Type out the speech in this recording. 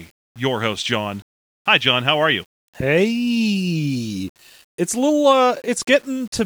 your host, John. Hi, John. How are you? Hey. It's a little, uh, it's getting to